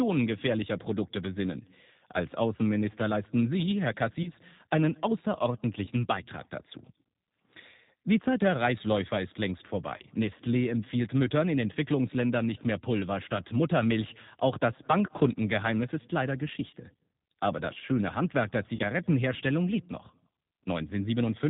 gefährlicher Produkte besinnen. Als Außenminister leisten Sie, Herr Cassis, einen außerordentlichen Beitrag dazu. Die Zeit der Reisläufer ist längst vorbei. Nestlé empfiehlt Müttern in Entwicklungsländern nicht mehr Pulver statt Muttermilch. Auch das Bankkundengeheimnis ist leider Geschichte. Aber das schöne Handwerk der Zigarettenherstellung lebt noch. 1957